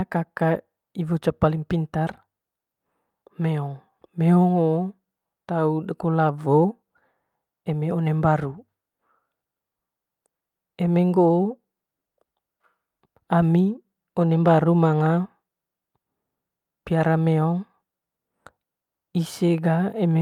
kaka te paling pintarn ga meong meong ho'o tau deko lawo one mbaru eme ngo'o ami one mbaru manga piara meong ise ga eme